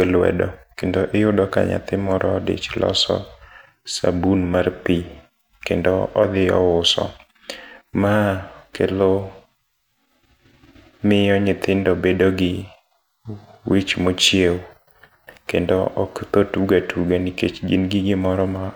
lwedo kendo iyudo ka nyathi moro odich loso sabun mar pii kendo odhi ouso. Ma kelo miyo nyithindo bedo gi wich mochiewo kendo ok tho tuga tuga nikech gin gi gimoro ma